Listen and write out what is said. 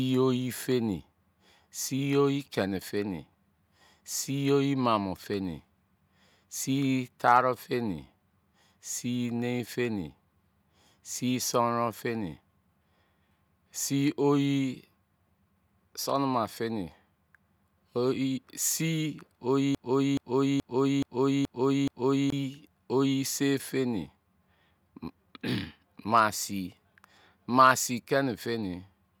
oyi-feni, sii oyi kein-feni, sii oyi maamọ-feni, sii oyi taaro-feni, sii oyi nein-feni, sii oyi sonron-feni, sii oyi sii oyi ise-feni, maa sii, maa sii keni-feni